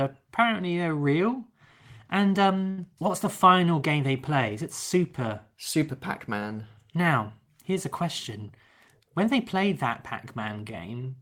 apparently they're real. And um, what's the final game they play? Is it Super? Super Pac Man. Now, here's a question. When they played that Pac Man game,